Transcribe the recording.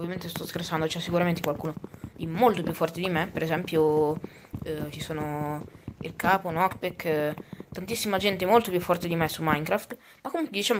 Ovviamente sto scherzando, c'è sicuramente qualcuno di molto più forte di me. Per esempio, eh, ci sono il capo, Knockback... Eh, tantissima gente molto più forte di me su Minecraft, ma comunque diciamo